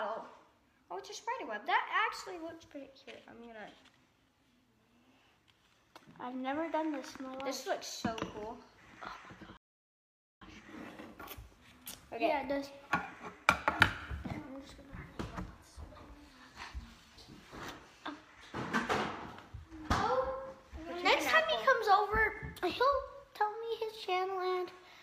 Oh, it's a spider web. That actually looks pretty cute. I'm gonna... I've never done this in my life. This looks so cool. Okay. Yeah, it does. Oh, next time he comes over, he'll tell me his channel and